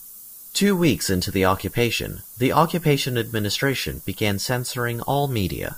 Two weeks into the occupation, the Occupation administration began censoring all media.